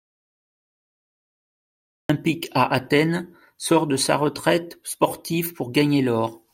olympique à Athènes, sort de sa retraite sportive pour gagner l'or.